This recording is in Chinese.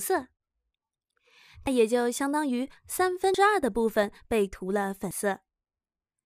色，它也就相当于三分之二的部分被涂了粉色。